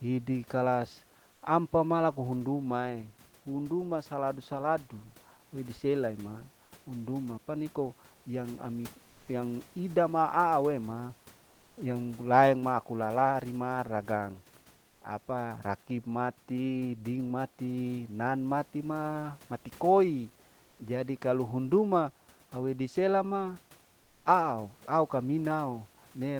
hidi kalas ampa ma laku hundumae, hunduma saladu saladu wedi sema ima hunduma paniko yang da ma aau ema yang gulaeng ma aku lalai ma ragang. apa rakib mati, ding mati, nan mati ma mati koi jadi kalu hunduma au wedi sela ma aau au kaminao le